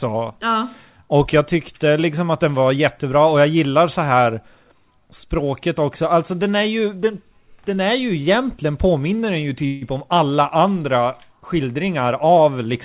Alltså. Ja. Och jag tyckte liksom att den var jättebra och jag gillar så här språket också. Alltså den är ju, den, den är ju egentligen påminner den ju typ om alla andra skildringar av